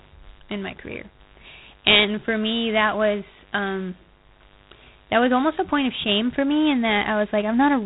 in my career and for me that was um that was almost a point of shame for me in that i was like i'm not a